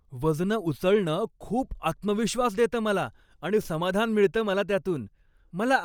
वजनं उचलणं खूप आत्मविश्वास देतं मला आणि समाधान मिळतं मला त्यातून. मला